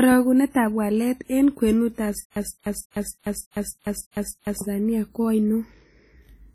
Karogunetap walet eng' kwenutap tanzania ko ainon